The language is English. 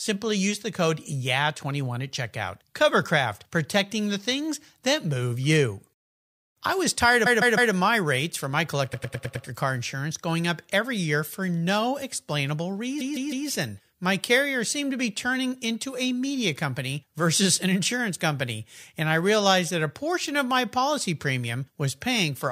Simply use the code YEAH21 at checkout. Covercraft, protecting the things that move you. I was tired of my rates for my collector car insurance going up every year for no explainable reason my carrier seemed to be turning into a media company versus an insurance company, and I realized that a portion of my policy premium was paying for